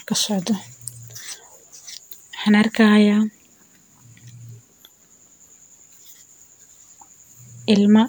kasocdo waxan ku arki haya ilma